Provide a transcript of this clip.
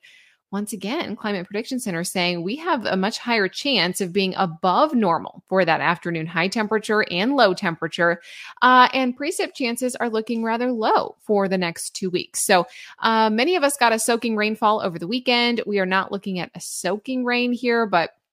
Once again, Climate Prediction Center saying we have a much higher chance of being above normal for that afternoon high temperature and low temperature. Uh, and precip chances are looking rather low for the next two weeks. So uh, many of us got a soaking rainfall over the weekend. We are not looking at a soaking rain here, but